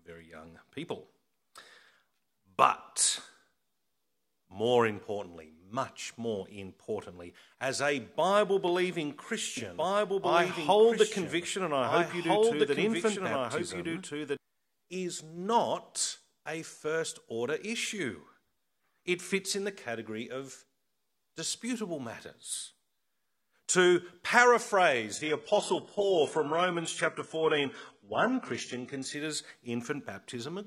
very young people. But more importantly, much more importantly, as a Bible believing Christian, I hold the conviction, and I hope you do too, that infant baptism is not a first order issue. It fits in the category of disputable matters. To paraphrase the Apostle Paul from Romans chapter 14, one Christian considers infant baptism a